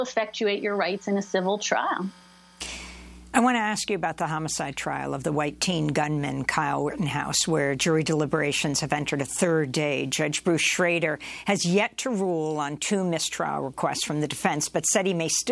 effectuate your rights in a civil trial. I want to ask you about the homicide trial of the white teen gunman Kyle Rittenhouse, where jury deliberations have entered a third day. Judge Bruce Schroeder has yet to rule on two mistrial requests from the defense, but said he may still